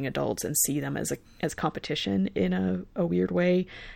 adults and see them as a as competition in a, a weird way